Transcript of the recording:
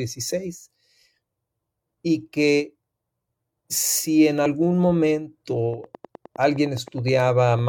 XVI y que si en algún momento alguien estudiaba